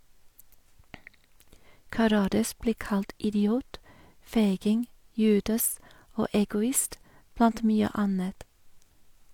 Karadas blir kalt idiot, feiging, judas og egoist - blant mye annet.